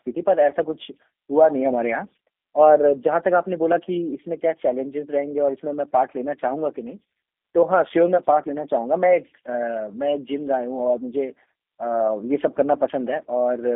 की थी पर ऐसा कुछ हुआ नहीं हमारे यहाँ और जहाँ तक आपने बोला कि इसमें क्या चैलेंजेस रहेंगे और इसमें मैं पार्ट लेना चाहूंगा कि नहीं तो हाँ श्योर मैं पार्ट लेना चाहूंगा मैं एक अ, मैं एक जिम गाय हूँ और मुझे अ, ये सब करना पसंद है और